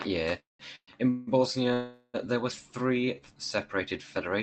year, in Bosnia there were three separated federations